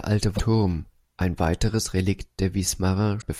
Alte Wasserturm ein weiteres Relikt der Wismarer